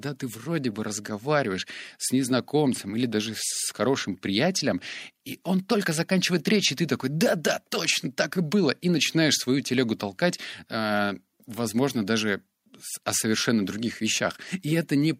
ты вроде бы разговариваешь с незнакомцем или даже с хорошим приятелем, и он только заканчивает речь, и ты такой, да-да, точно так и было, и начинаешь свою телегу толкать, э, возможно, даже о совершенно других вещах. И это